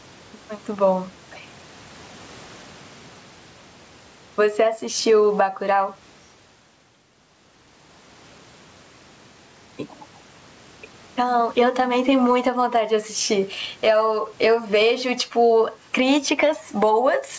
muito bom. Você assistiu Bacurau? Não, eu também tenho muita vontade de assistir. Eu, eu vejo, tipo, críticas boas